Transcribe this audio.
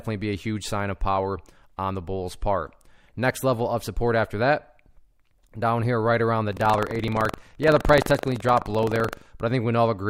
definitely be a huge sign of power on the bulls' part. Next level of support after that, down here right around the $1.80 mark. Yeah, the price technically dropped below there, but I think we can all agree